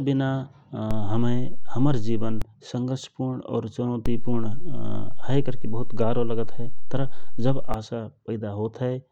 विना हमर जिवन संघर्षपुर्ण और चुनौतिपुर्ण । हए कहिके बहुत गाह्रोलागत हए तर जव आशा पैदा होत